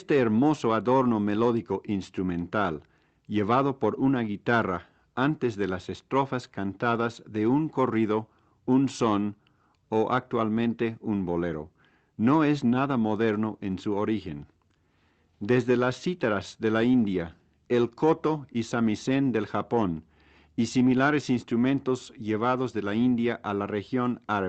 hermoso adorno melódico instrumental, llevado por una guitarra antes de las estrofas cantadas de un corrido, un son o actualmente un bolero, no es nada moderno en su origen. Desde las cítaras de la India, el koto y samisen del Japón, y similares instrumentos llevados de la India a la región árabe,